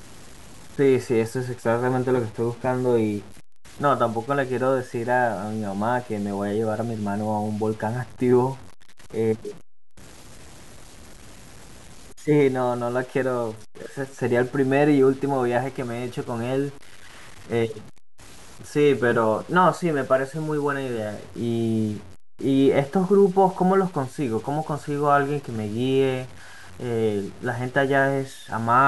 Sí, sí, eso es exactamente lo que estoy buscando y no, tampoco le quiero decir a, a mi mamá que me voy a llevar a mi hermano a un volcán activo. Eh, sí, no, no la quiero. Ese sería el primer y último viaje que me he hecho con él. Eh, Sí, pero no, sí, me parece muy buena idea. Y, y estos grupos, ¿cómo los consigo? ¿Cómo consigo a alguien que me guíe? Eh, la gente allá es